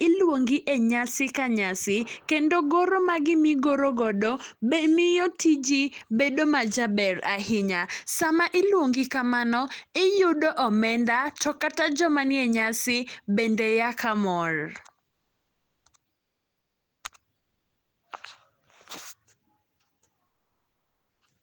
iluongi e nyasi ka nyasi. Kendo goro ma gimi gorogodo be miyo tiji bedo ma jaber ahinya. Sama iluongi kamano, iyudo omenda to kata joma nie nyasi bende ya ka mor.